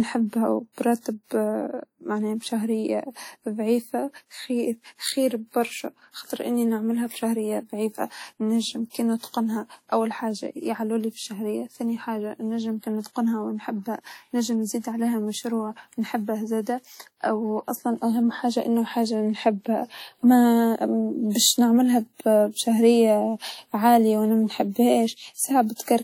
بختار